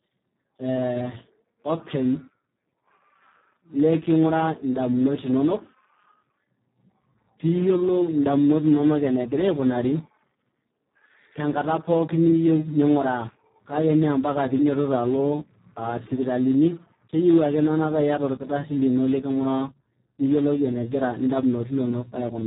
eh openy, leking'uraa indamunot inonok, piyiolou indamunot inonok enegira aikunari tenkata pookin niyieu ning'uraa. Kake me mpaka ninyototo alo sipitalini. Keyieu ake na enaata yata olkitarri lino liking'uraa piyiolou enegira indamunot inonok aikunari.